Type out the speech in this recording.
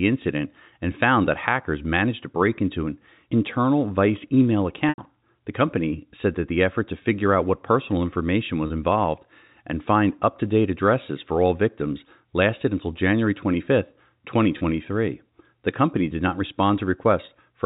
the incident and found that hackers managed to break into an internal Vice email account. The company said that the effort to figure out what personal information was involved and find up to date addresses for all victims lasted until January 25, 2023. The company did not respond to requests for